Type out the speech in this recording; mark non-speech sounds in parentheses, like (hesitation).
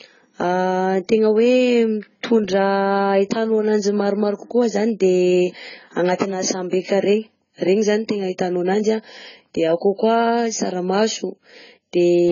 (hesitation) tegna hoe mitondra ahitanao ananjy maromaro kokoa zany de agnatina sambeka regny regny zany tegna ahitanao ananjy de akao koà a tsaramaso, de